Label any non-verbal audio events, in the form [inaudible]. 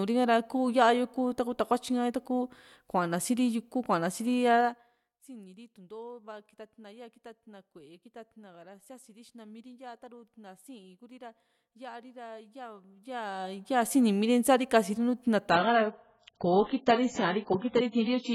nuu´ri ha ra kuu yaayo ku takuatyi ta ku kuana siri yuku kuana siiri a´ra sini ri tundoó va kita tina kuue kita tina ka´ra siasi ri xina mii´ri ya´a ta´ru tina sii´n Kuri ra ya´a ri ra ya ya [hesitation] sini miri intyi sa´ri kasi ri nùù tina tá´a ha´ra kò´o kita ri sia´ri kò´o kita ri tii´nri yo tyi